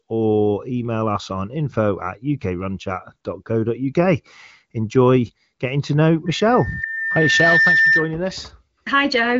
or email us on info at ukrunchat.co.uk. Enjoy getting to know Michelle. Hi, Michelle. Thanks for joining us. Hi, Joe.